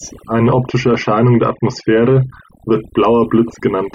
eine optische Erscheinung der Atmosphäre wird Blauer Blitz genannt.